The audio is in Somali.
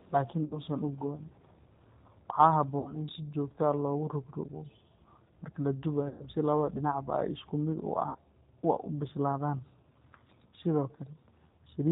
laakiin uusan u guban. Waxaa habboon in si joogto ah loogu rogrogo marka la dubayo si labada dhinacba ay si isku mid ah u bislaadaan. Sidoo kale, saliid